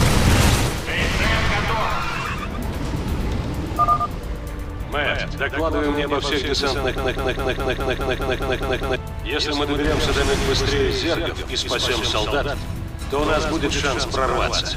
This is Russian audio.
ТСМ готов! Мэтт, докладывай мне обо всех десантных Если мы доберемся до них быстрее зергов и спасем солдат, то у нас будет шанс прорваться.